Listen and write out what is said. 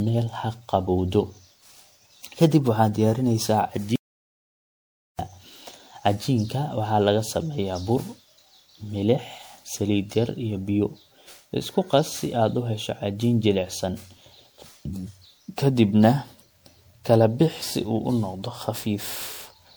meel ha qaboowdo. Kadib waxaad diyaarinaysaa cajiinka Cajiinka waxaa laga sameeyaa bur, milix, saliid yar iyo biyo. Isku qas si aad u hesho cajiin jilicsan, kadibna kala bix si uu u noqdo khafiif.